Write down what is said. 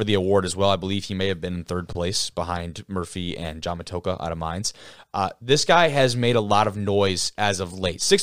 the award as well. I believe he may have been in third place behind Murphy and John Matocha out of Mines. Uh, this guy has made a lot of noise as of late. 6'3,